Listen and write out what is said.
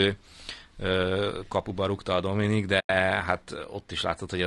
ö, kapuba rúgta a Dominik, de hát ott is látszott, hogy ez